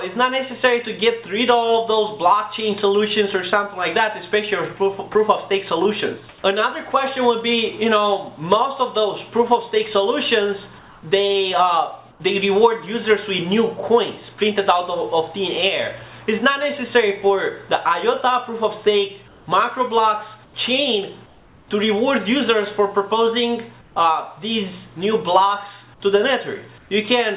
it's not necessary to get rid of all those blockchain solutions or something like that, especially proof of, proof of stake solutions. Another question would be, you know, most of those proof of stake solutions, they, uh, they reward users with new coins printed out of, of thin air. It's not necessary for the IOTA proof of stake Microblox chain to reward users for proposing uh, these new blocks to the network. You can